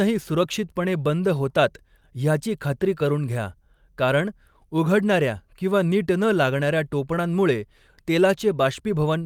सुरक्षितपणे बंद होतात ह्याची खात्री करून घ्या, कारण उघडणाऱ्या किंवा नीट न लागणाऱ्या टोपणांमुळे तेलाचे बाष्पीभवन